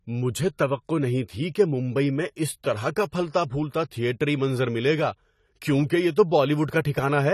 ‏مجھے توقع نہیں تھی کہ ممبئی میں اس طرح کا پھلتا پھولتا تھیٹری منظر ملے گا کیونکہ یہ تو بالی ووڈ کا ٹھکانہ